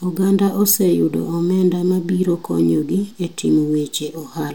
Oganda oseyudo omenda mabiro konyo gi e timo weche ohala.